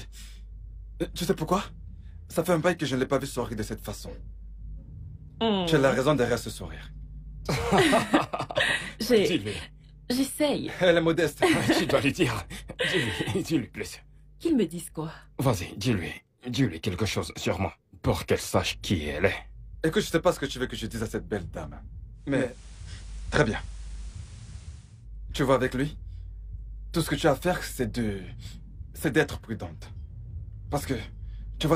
Tu sais pourquoi Ça fait un bail que je ne l'ai pas vu sourire de cette façon. Hmm. Tu as la raison derrière ce sourire. Dis-lui. J'essaye. Elle est modeste. Ah, tu dois lui dire. Dis-lui, dis-lui plus. Qu'il me dise quoi Vas-y, dis-lui. Dis-lui quelque chose, sûrement, pour qu'elle sache qui elle est. Écoute, je sais pas ce que tu veux que je dise à cette belle dame. Mais, très bien. Tu vois avec lui, tout ce que tu as à faire, c'est de... c'est d'être prudente. Parce que, tu vois,